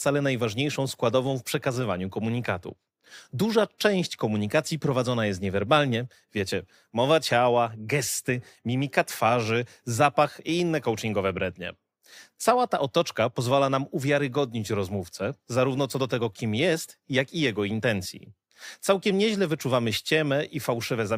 wcale najważniejszą składową w przekazywaniu komunikatu. Duża część komunikacji prowadzona jest niewerbalnie, wiecie, mowa ciała, gesty, mimika twarzy, zapach i inne coachingowe brednie. Cała ta otoczka pozwala nam uwiarygodnić rozmówcę, zarówno co do tego, kim jest, jak i jego intencji. Całkiem nieźle wyczuwamy ściemę i fałszywe